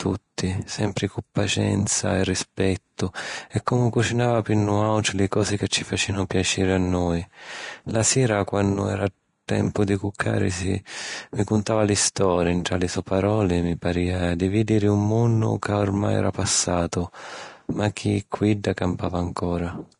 tutti, sempri cu pacenzia e rispettu, e comu cucinava pi nuàutri li cosi ca ci facìanu piaciri a nui. La sira, quannu era tempu di curcàrisi, mi cuntava li stori, ntra li so' palori mi parìa di vìdiri un munnu ca oramai era passatu, ma chi cu idda campava ancora.